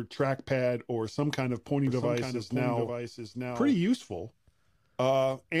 trackpad or some kind of pointing device is now pretty useful. Uh,